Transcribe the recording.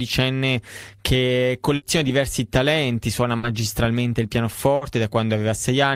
dodicenne che colleziona diversi talenti, suona magistralmente il pianoforte da quando aveva sei anni,